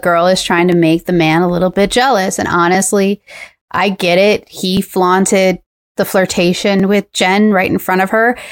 girl is trying to make the man a little bit jealous, and honestly, I get it. He flaunted the flirtation with Jen right in front of her